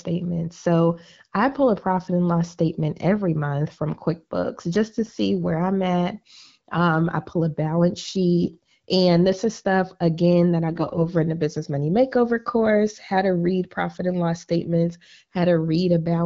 statements. So I pull a profit and loss statement every month from QuickBooks just to see where I'm at. Um, I pull a balance sheet. And this is stuff, again, that I go over in the Business Money Makeover course how to read profit and loss statements, how to read a balance